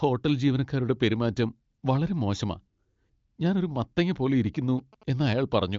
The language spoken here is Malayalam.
ഹോട്ടൽ ജീവനക്കാരുടെ പെരുമാറ്റം വളരെ മോശമാ. ഞാൻ ഒരു മത്തങ്ങ പോലെ ഇരിക്കുന്നു എന്ന് അയാൾ പറഞ്ഞു.